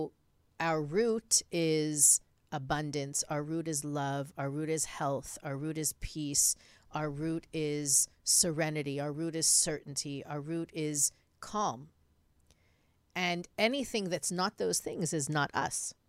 our root is abundance, our root is love, our root is health, our root is peace, our root is serenity. Our root is certainty. Our root is calm. And anything that's not those things is not us.